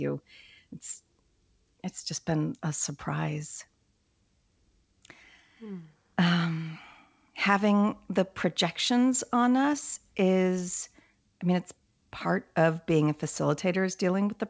you. It's, it's just been a surprise Hmm. Um, having the projections on us is, I mean, it's part of being a facilitator is dealing with the